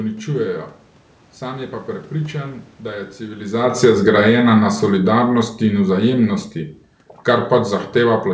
uničujejo, sam je pa prepričan, da je civilizacija zgrajena na solidarnosti in vzajemnosti, kar pač zahteva